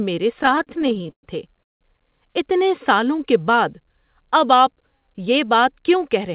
میرے ساتھ نہیں تھے۔ اتنے سالوں کے بعد اب آپ یہ بات کیوں کہہ